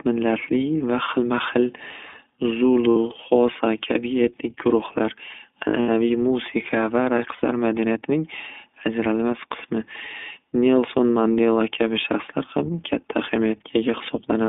millatli va xilma xil zulu, hosa kabi etnik guruhlar an'anaviy musiqa va raqslar madaniyatining ajralmas qismi nelson mandela kabi shaxslar ham katta ahamiyatga ega hisoblanadi.